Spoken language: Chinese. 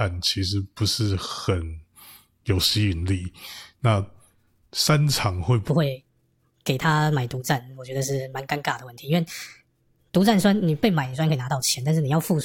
看，其实不是很有吸引力。那三场会不会给他买独占？我觉得是蛮尴尬的问题，因为独占虽然你被买，虽然可以拿到钱，但是你要付